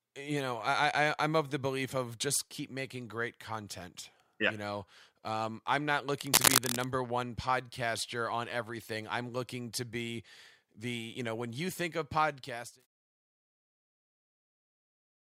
you know I, I i'm of the belief of just keep making great content yeah. you know um, i'm not looking to be the number one podcaster on everything i'm looking to be the you know when you think of podcasting here are the people that are in this category or